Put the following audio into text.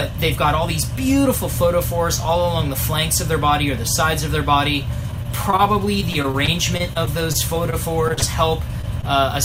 they've got all these beautiful photophores all along the flanks of their body or the sides of their body probably the arrangement of those photophores help uh, a